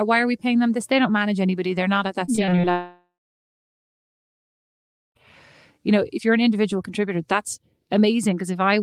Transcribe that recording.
are we paying them this? They don't manage anybody. They're not at that senior yeah. You know, if you're an individual contributor, that's amazing because if I